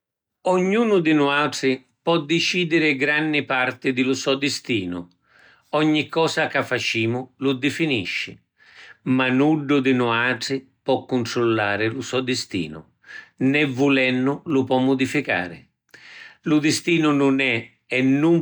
Ognunu di nuatri pò dicidiri granni parti di lu so distinu. Ogni cosa ca facimu lu difinisci. Ma nuddu di nuatri pò cuntrullari lu so distinu né, vulennu, lu pò mudificari. Lu distinu nun è e nun